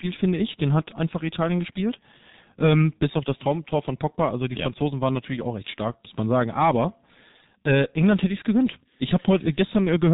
finde ich. Den hat einfach Italien gespielt. Ähm, bis auf das Traumtor von Pogba. Also die ja. Franzosen waren natürlich auch echt stark, muss man sagen. Aber äh, England hätte ich es gegönnt. Ich habe heute äh, gestern äh, gehört,